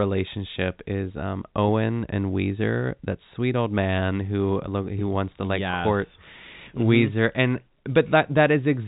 relationship is um Owen and Ouiser that sweet old man who who wants to like yes. court mm-hmm. Ouiser, and but that that is